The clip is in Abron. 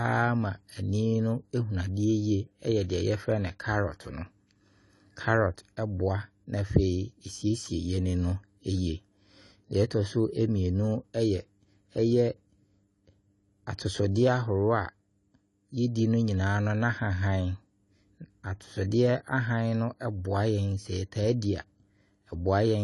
paa ma ani no ɛhunu adeɛ yie ɛyɛ deɛ yɛfrɛ no 'carrot' no 'Carrot' boa na afei ɛsiesie y'ani no yie. Deɛ ɛtɔ so mmienu, ɛyɛ ɛyɛ atosodeɛ ahoroɔ a yɛdi no nyinss na hahan. Atosodeɛ na hane no boa yɛn sɛ yɛtaa di a, ɛboa yɛn